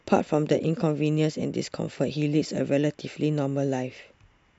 apart from the inconvenience and discomfort he leads a relatively normal life